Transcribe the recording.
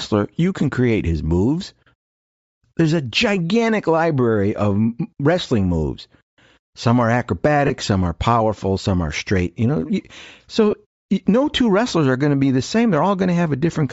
wrestler, you can create his moves, there's a gigantic library of wrestling moves. Some are acrobatic, some are powerful, some are straight. You know, so no two wrestlers are going to be the same. They're all going to have a different